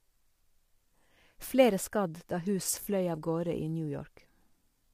Flere skadd da hus fløy av gårde i New York.